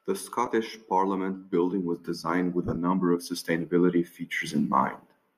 The Scottish Parliament Building was designed with a number of sustainability features in mind.